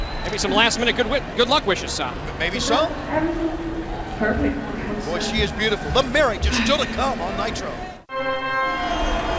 Maybe some last minute good, good luck wishes, son. Maybe so. Everything perfect. Boy, she is beautiful. The marriage is still to come on Nitro.